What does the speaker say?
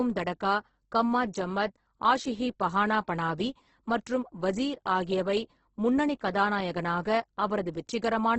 தூம் தடகா, கம்மாத் ஜம்மத், ஆஷி ஹி பனாவா பனாவி மற்றும் வஜீர் ஆகியவை முன்னணி கதாநாயகனாக அவரது வெற்றிகரமான